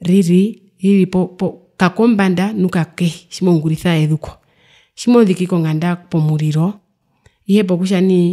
iriri kakombanda nu kakehi tjiungurisa ezuko tjimoziki konganda pomuriro ihepa kutja nai